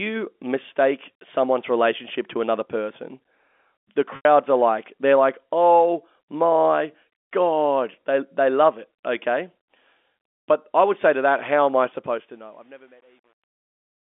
you mistake someone's relationship to another person, the crowds are like, they're like, oh my God. They, they love it, okay? But I would say to that, how am I supposed to know? I've never met either of these people.